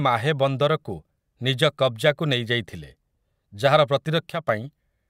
ମାହେ ବନ୍ଦରକୁ ନିଜ କବଜାକୁ ନେଇଯାଇଥିଲେ, ଯାହାର ପ୍ରତିରକ୍ଷାପାଇଁ